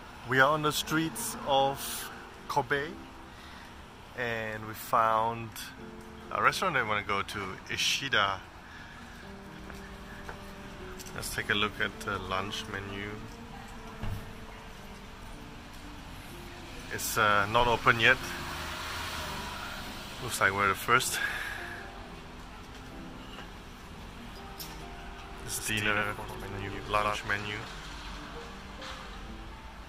We are on the streets of Kobe and we found a restaurant I want to go to, Ishida. Let's take a look at the lunch menu. It's uh, not open yet, Looks like we're the first. This dinner course menu, lunch menu.